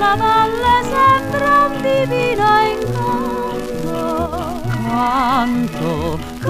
la valle sembra un divino incanto. Canto,